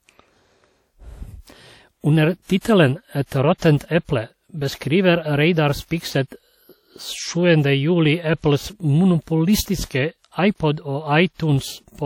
Under tittelen «Et råttent eple» beskriver Reidar Spigseth 7. juli Apples monopolistiske iPod- og iTunes-politikk.